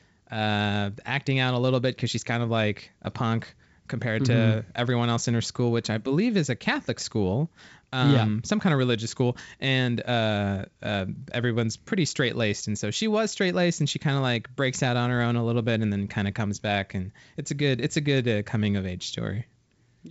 uh, acting out a little bit because she's kind of like a punk compared to mm-hmm. everyone else in her school, which I believe is a Catholic school, um, yeah. some kind of religious school, and uh, uh, everyone's pretty straight laced. And so she was straight laced, and she kind of like breaks out on her own a little bit, and then kind of comes back. And it's a good, it's a good uh, coming of age story.